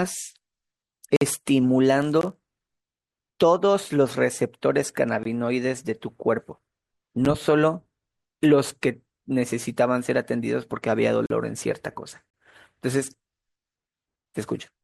estimulando todos los receptores cannabinoides de tu cuerpo, no solo los que necesitaban ser atendidos porque había dolor en cierta cosa. Entonces, te escucho.